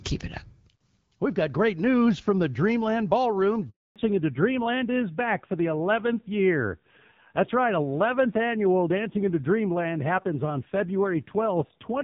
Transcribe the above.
keep it up. We've got great news from the Dreamland Ballroom. Dancing into Dreamland is back for the 11th year. That's right, 11th annual Dancing into Dreamland happens on February 12th,